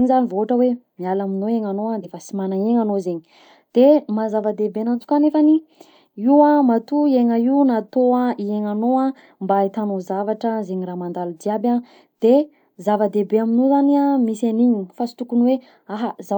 iny zany vao ohatra hoe miala aminao aignanao defa sy magnana aigna anao zegny, de maha zava-dehibe ananjy koa nefany, io a matoa aigna io natao hiaignanao mba ahitanao zavatra zegny raha mandalo jiaby an, de zava-dehibe aminao zany ny ainao fa sy tokony hoe aha zaho